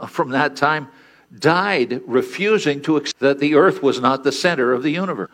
from that time died refusing to that the earth was not the center of the universe.